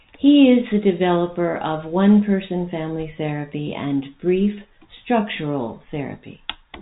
He is the developer of One-Person Family Therapy and Brief Structural Therapy.